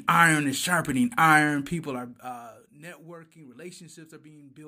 iron and sharpening iron. People are uh, networking, relationships are being built.